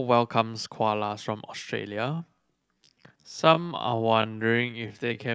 welcomes koalas from Australia some are wondering if they can